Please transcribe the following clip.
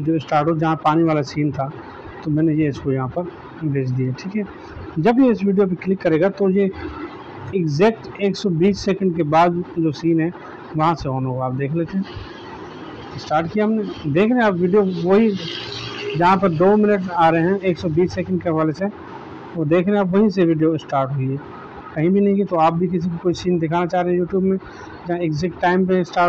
video start हो जहाँ पानी वाला सीन था तो मैंने ये इसको यहाँ पर भेज दिया ठीक है जब ये इस वीडियो पर क्लिक करेगा तो ये एग्जैक्ट 120 सेकंड के बाद जो सीन है वहाँ से ऑन होगा आप देख लेते हैं स्टार्ट किया हमने देख रहे हैं आप वीडियो वही जहाँ पर दो मिनट आ रहे हैं 120 सेकंड के हवाले से वो देख रहे हैं आप वहीं से वीडियो स्टार्ट हुई है कहीं भी नहीं कि तो आप भी किसी को कोई सीन दिखाना चाह रहे हैं यूट्यूब में जहाँ एग्जैक्ट टाइम पे स्टार्ट